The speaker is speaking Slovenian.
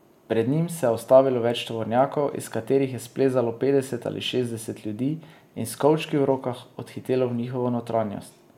Pred njimi se je ustavilo več tovornjakov, iz katerih je splezalo petdeset ali šestdeset ljudi in s kovčki v rokah odhitelo v njihovo notranjost.